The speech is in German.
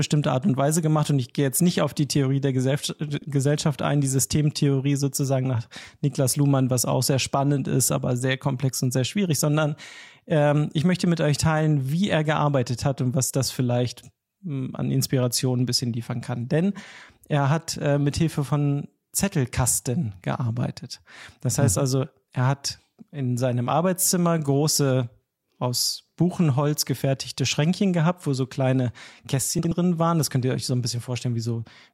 bestimmte Art und Weise gemacht. Und ich gehe jetzt nicht auf die Theorie der Gesellschaft ein, die Systemtheorie sozusagen nach Niklas Luhmann, was auch sehr spannend ist, aber sehr komplex und sehr schwierig, sondern ähm, ich möchte mit euch teilen, wie er gearbeitet hat und was das vielleicht ähm, an Inspiration ein bisschen liefern kann. Denn er hat äh, mit Hilfe von Zettelkasten gearbeitet. Das heißt mhm. also, er hat in seinem Arbeitszimmer große aus Buchenholz gefertigte Schränkchen gehabt, wo so kleine Kästchen drin waren. Das könnt ihr euch so ein bisschen vorstellen, wie so,